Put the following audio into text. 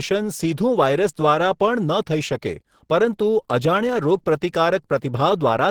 સીધું વાઈરસ દ્વારા પણ ન થઈ શકે, પરંતુ અજાણ્યા રોગપ્રતિકારક પ્રતિભાવ દ્વારા